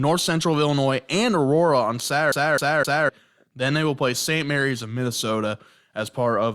North Central Illinois and Aurora on Saturday. Then they will play St. Mary's of Minnesota as part of